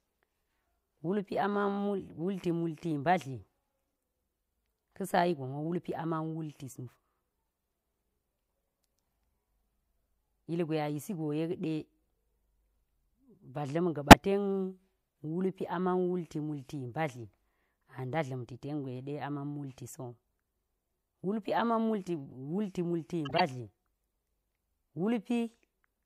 wulpi aman wulti multi mbatli ka̱ sayi gonwo wulpi a man wultiso. Ilgwe ayisi grykde ba dla̱m gaba ten wulpi aman multi multi mbatli, anda dla̱ mti ten gwe de aman wultiso. Kwulpi multi walti multi mbali wulpi